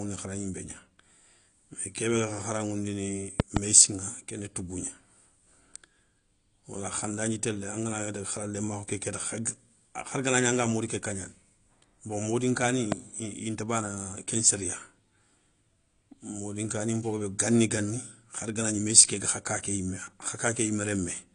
khara gninbé gna. Mais kéba kha kharaŋoundini méyssi ŋa kéna tougou gna. wala kha ndagni télé angana daga kharalémakhou ké kéta hara gana gna nga modi ké ka gna dé bon modi nkani inta bana ken séria, modi nkani npo guébé gani gani har ganagni moyissi ké ga kha kaké yima, kha kaké yimé rémmé